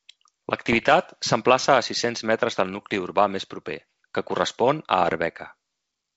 L'activitat s'emplaça a sis-cents metres del nucli urbà més proper, que correspon a Arbeca.